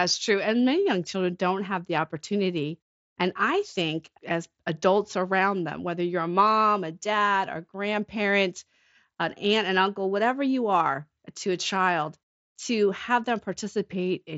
That's true. And many young children don't have the opportunity. And I think as adults around them, whether you're a mom, a dad, a grandparent, an aunt, an uncle, whatever you are to a child, to have them participate